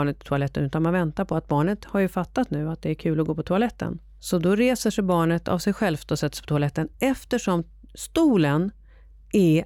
barnet till toaletten utan man väntar på att barnet har ju fattat nu att det är kul att gå på toaletten. Så då reser sig barnet av sig självt och sätter sig på toaletten eftersom stolen är